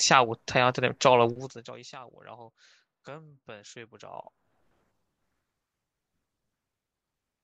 下午太阳在那照了屋子照一下午，然后根本睡不着。